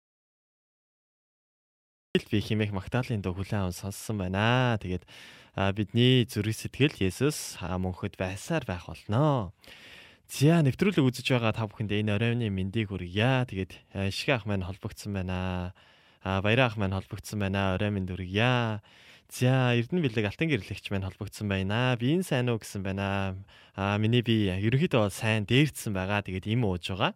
би химэх Магдалины дуу хүлэн аван сонссон байна. Тэгээд бидний зүрх сэтгэл Есүс мөнхөд байсаар байх болноо. За нэвтрүүлэг үзэж байгаа та бүхэнд энэ оройны мэндийг хүргье. Тэгээд Шиг ах маань холбогдсон байна. А баяр ах маань холбогдсон байна. Орой минь дүргье. За Эрдэнэ билэг алтан гэрлэгч маань холбогдсон байна. Би энэ сайн уу гэсэн байна. А миний би ерөнхийдөө сайн дээрдсэн байгаа. Тэгээд им ууж байгаа